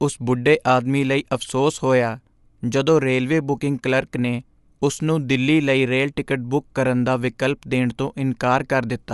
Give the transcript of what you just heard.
ਉਸ ਬੁੱਢੇ ਆਦਮੀ ਲਈ ਅਫ਼ਸੋਸ ਹੋਇਆ ਜਦੋਂ ਰੇਲਵੇ ਬੁਕਿੰਗ ਕਲਰਕ ਨੇ ਉਸ ਨੂੰ ਦਿੱਲੀ ਲਈ ਰੇਲ ਟਿਕਟ ਬੁੱਕ ਕਰਨ ਦਾ ਵਿਕਲਪ ਦੇਣ ਤੋਂ ਇਨਕਾਰ ਕਰ ਦਿੱਤਾ।